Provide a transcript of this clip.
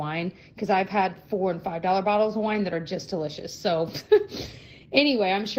wine because I've had four and $5 bottles of wine that are just delicious. So Anyway, I'm sure